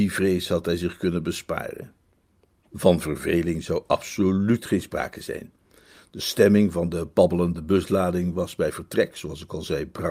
vrees had hij zich kunnen besparen. Van verveling zou absoluut geen sprake zijn. De stemming van de babbelende buslading was bij vertrek, zoals ik al zei,